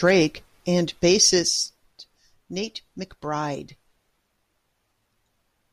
Drake, and bassist Nate McBride.